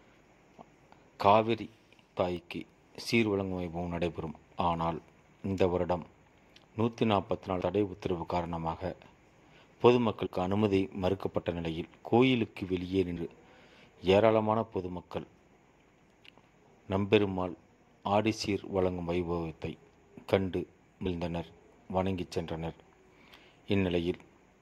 காவிரி தாய்க்கு சீர்வழங்கும் வைபவம் நடைபெறும் ஆனால் இந்த வருடம் நூற்றி நாற்பத்தி நாலு தடை உத்தரவு காரணமாக பொதுமக்களுக்கு அனுமதி மறுக்கப்பட்ட நிலையில் கோயிலுக்கு வெளியே நின்று ஏராளமான பொதுமக்கள் நம்பெருமாள் ஆடிசீர் வழங்கும் வைபவத்தை கண்டு மகிழ்ந்தனர் வணங்கிச் சென்றனர் இந்நிலையில்